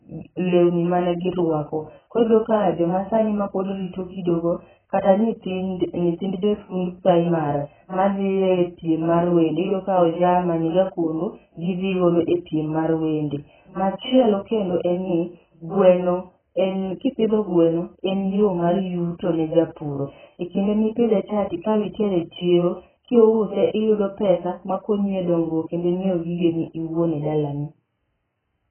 lewni mane girwako. Koro iyudo ka jii masani mapod rito kido go kata nyithind jo skund primar madhie piem mar wende, iyudo ka oja manyga kondo gidhi godo e piem mar wende. Machielo kendoen ni gweno en ni, kipidho gweno en yoo mar yuto ne japur, ekinde mipidhe cha tika itere e chiro, kiuse iyudo pesa makonyi e dongruok kendonyiew ggeni owuon e dalani